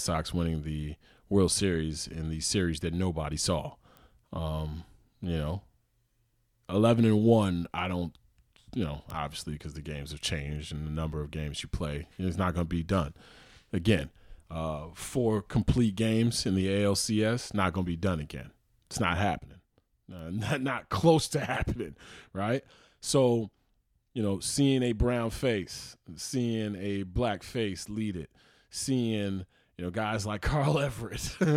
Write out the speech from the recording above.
Sox winning the World Series in the series that nobody saw. Um, you know, 11 and 1, I don't you know, obviously because the games have changed and the number of games you play, it's not going to be done. Again, uh, four complete games in the ALCS, not going to be done again. It's not happening. Uh, not not close to happening, right? So, you know, seeing a brown face, seeing a black face lead it, seeing you know, guys like Carl Everett,